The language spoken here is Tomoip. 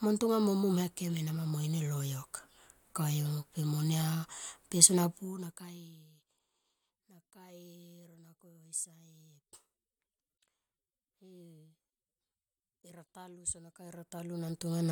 Montong mo momhe kem enama moini loyok pe monia sona pu nakae, nakae e ronako e sae ratalu sona kae ratalu na ntonga